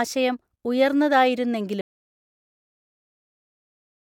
ആശയം ഉയർന്നതായിരുന്നെങ്കിലും